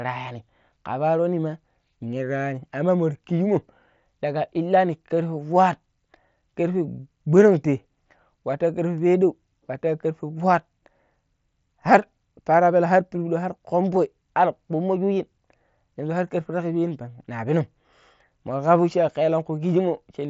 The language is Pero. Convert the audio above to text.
rayani ka baronima anruwaini amarmo kijimo daga illani mu fwet karfe gbonun tei wato karfe pedau wato karfe fwet har parabelo har pirpidau har komvoi har kumun schojin yanzu har karfe njiunua fa nabenom maboagusha kojigimo